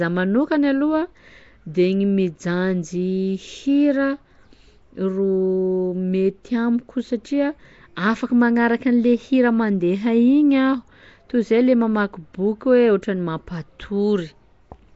izaho manokany aloha de gny mijanjy hira ro mety amiko satria afaky magnaraky an'le hira mandeha igny aho toy zay le mamaky boky hoe ohatran'ny mampatory.